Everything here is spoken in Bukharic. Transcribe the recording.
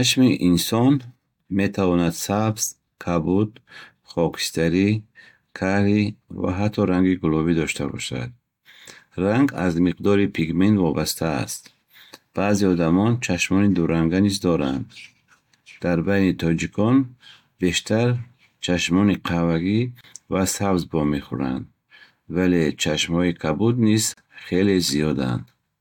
Чашми инсон метавонад сабз, кабуд, хокистарӣ, карӣ ва ҳатто ранги гулобӣ дошта бошад. Ранг аз миқдори пигмент вобаста аст. Баъзе одамон чашмони ду ранга низ доранд. Дар байни тоҷикон бештар чашмони қаҳвагӣ ва сабз вомехӯранд, вале чашмҳои кабуд низ хеле зиёданд.